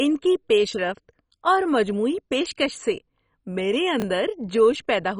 ان کی پیش رفت اور مجموعی پیشکش سے میرے اندر جوش پیدا